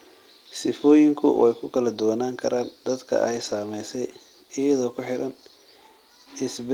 Sifooyinku way ku kala duwanaan karaan dadka ay saamaysay iyadoo ku xidhan